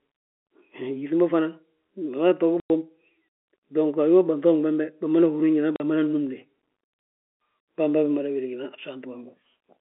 mee gyíŧi ma fana, bimada ŧoogi bwom. Dong a wi ma bâŧoogim bembe. Bamada húri njali ma bamadan númnde, baamba mmada weligina a bsaanti bamba.